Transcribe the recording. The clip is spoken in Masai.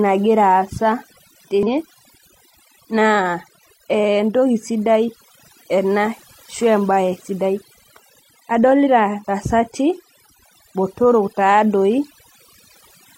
nagira aasa tene, naa entoki sidai ena, ashu ebae sidai. Adolita ntasati botorok tadoi